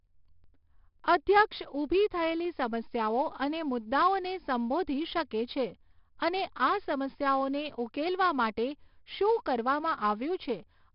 અધ્યક્ષ ઊભી થયેલી સમસ્યાઓ અને મુદ્દાઓને સંબોધી શકે છે અને આ સમસ્યાઓને ઉકેલવા માટે શું કરવામાં આવ્યું છે